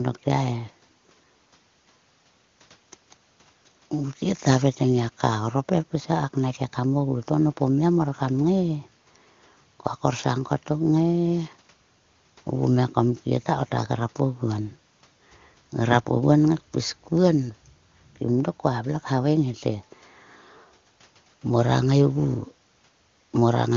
dok te, ai mu tet thavoi te, ngiak korop he pis ka knaik ekam ogu. To nop o mia mor kam ngai e. Koa korsang kotok ngae, vgum e komkie ta ko ta grap oguon. Grap oguon kpis kuon kim dok, koa vle khaveng he, te. Mora ngae gu, mora ngai